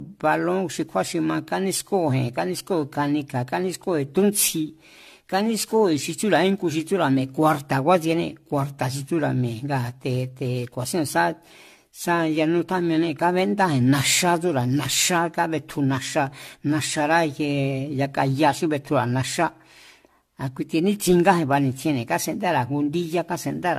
balón, xi kjúán xi makánískóo̱ji̱n, kánískóo̱ji̱n kanika̱ kánískóo̱ji̱n túntsji, kánískóo̱ji̱n xi tsúra̱, íngu xi tsúra̱ kuarta̱ kúátsiené, kurta̱ xi tsúra̱ mi̱e̱ a̱ te̱ te̱ ku̱a̱sín ku̱isá sá yanú tjájmieanée̱ kabéndáji̱n naxá tsúra̱, naxá kabetju naxá naxará ikiee yaka ya xí betjura̱ naxá a̱ kui kinítsíngáji̱n ba ni̱tjinne̱ kasendára̱ ngu indí yá, kásendára̱